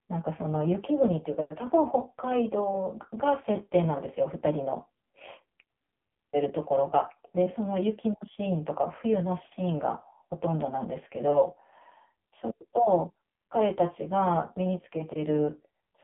なんかその雪国っていうか、多分北海道が設定なんですよ、2人の。てるところが。で、その雪のシーンとか冬のシーンがほとんどなんですけど、それと彼たちが身につけているそ